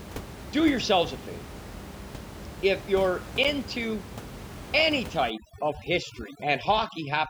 do yourselves a favor. If you're into any type of history, and hockey happens